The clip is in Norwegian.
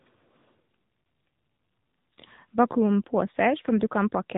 - Vakuumposer som du kan pakke